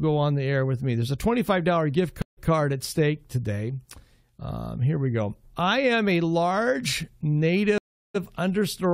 go on the air with me. There's a $25 gift card at stake today. Um, here we go. I am a large native understory